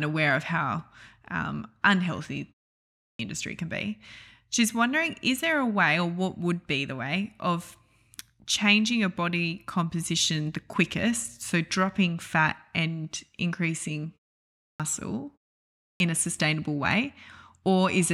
aware of how um, unhealthy industry can be. She's wondering is there a way, or what would be the way, of changing your body composition the quickest? So, dropping fat and increasing muscle, in a sustainable way? Or is